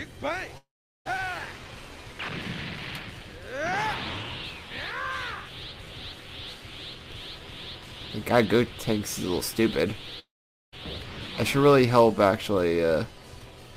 God, good Tank's is a little stupid. I should really help, actually, uh...